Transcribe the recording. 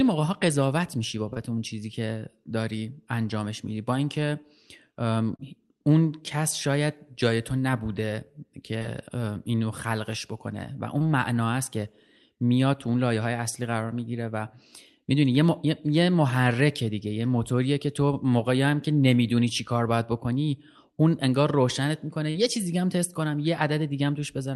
موقع ها قضاوت میشی بابت اون چیزی که داری انجامش میدی با اینکه اون کس شاید جای تو نبوده که اینو خلقش بکنه و اون معنا است که میاد تو اون لایه های اصلی قرار میگیره و میدونی یه, م... یه محرکه دیگه یه موتوریه که تو موقعی هم که نمیدونی چی کار باید بکنی اون انگار روشنت میکنه یه چیز دیگه هم تست کنم یه عدد دیگه هم توش بذارم